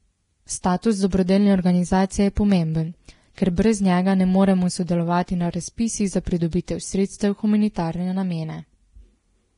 Status dobrodelne organizacije je pomemben, ker brez njega ne morejo sodelovati na razpisih za pridobitev sredstev v humanitarne namene.